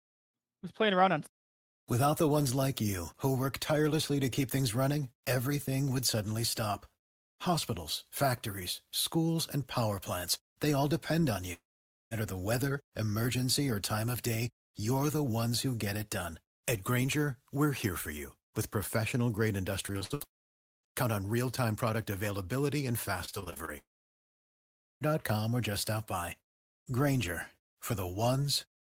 Was playing around on? Without the ones like you who work tirelessly to keep things running, everything would suddenly stop. Hospitals, factories, schools, and power plants—they all depend on you. matter the weather, emergency, or time of day, you're the ones who get it done. At Grainger, we're here for you with professional-grade industrial supplies. Count on real time product availability and fast delivery. clickgranger.com or just stop by. Grainger for the ones